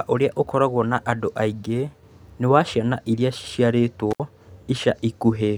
ũrĩa ũkoragwo na andũ aingĩ nĩ wa ciana iria ciciarĩtwo ica ikuhĩ.